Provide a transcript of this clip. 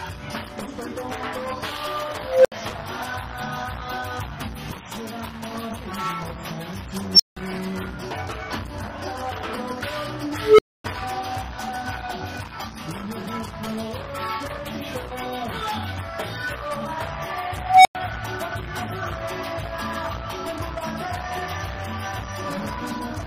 you.